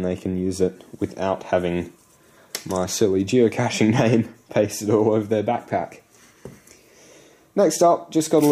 they can use it without having my silly geocaching name pasted all over their backpack. Next up, just got a